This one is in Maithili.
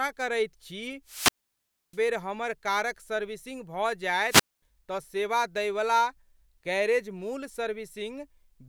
करैत छी बेर हमर कारक सर्विसिङ्ग भऽ जायत तँ सेवा दैवला गैरेज मूल सर्विसिङ्ग